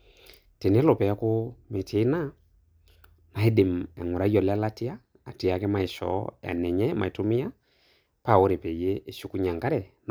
tenelo pee neeku metii ina, kaidim aingurai atiaki olelatia ,atiaki naishoo enenye maitumia paa ore peyie eshukunye enkare